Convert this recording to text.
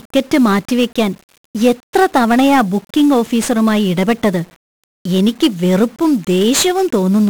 Ticket മാറ്റിവക്കാന്‍ എത്ര തവണയാ ബുക്കിംഗ് ഓഫീസറുമായി ഇടപെട്ടത്, എനിക്ക് വെറുപ്പും ദേഷ്യവും തോന്നുന്നു.